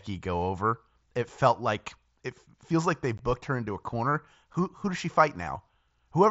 go over it felt like it feels like they booked her into a corner who who does she fight now whoever